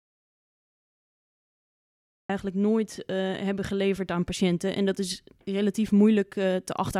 eigenlijk nooit eh, hebben geleverd aan patiënten. En dat is relatief moeilijk eh, te